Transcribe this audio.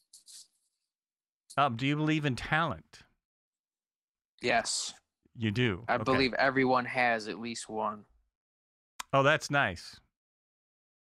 um, do you believe in talent? Yes. You do. I okay. believe everyone has at least one. Oh, that's nice.